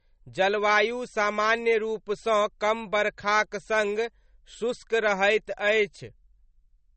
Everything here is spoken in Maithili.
जलवायु सामान्य रूपसँ कम बरखाक सङ्ग शुष्क रहैत अछि।